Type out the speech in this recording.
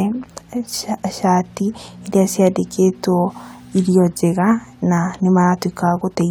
cati iria ciandĩkĩtwo'Irio njega' na nĩ maratuĩka a